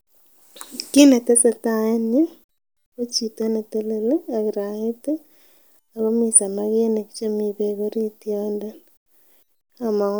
Kit netesetai en yuu ko chito neteleli ak kirait ih ako mii samakinik chemii beek orit yondo, among'u